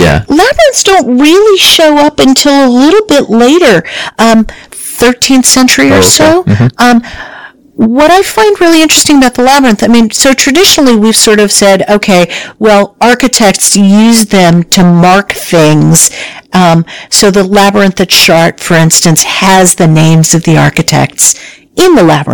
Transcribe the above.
Yeah. Labyrinths don't really show up until a little bit later, um, 13th century or oh, okay. so. Mm-hmm. Um, what I find really interesting about the labyrinth, I mean, so traditionally we've sort of said, okay, well, architects use them to mark things um, so the labyrinth at Chartres, for instance, has the names of the architects in the labyrinth.